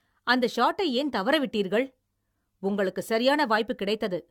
அந்த ஷாட்டை ஏன் தவறவிட்டீர்கள்? உங்களுக்கு சரியான வாய்ப்பு கிடைத்தது.